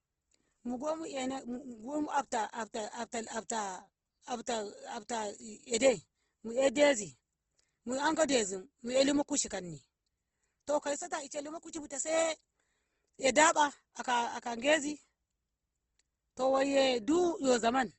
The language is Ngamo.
Mugonmu Ina mu gonmu afta- afta- afta- afta- afta- afta ede mu'e dezi mu enko dezi mu'ya luma kushi kanni to kaiso ta ishe luma kushi bu ta saii ee da'ba aka aka gezi to waiyo du yo zaman